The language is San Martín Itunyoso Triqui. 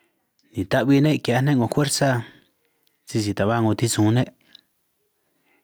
ta'bi ne' ki'hiaj 'ngo fuersa sisi ta ba 'ngo tisun ne',